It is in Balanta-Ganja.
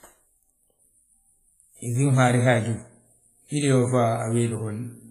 Yíŧin faare hi agíw, hide yoofi awéli ho